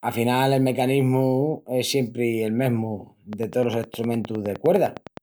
Afinal, el mecanismu es siempri el mesmu de tolos estrumentus de cuerda,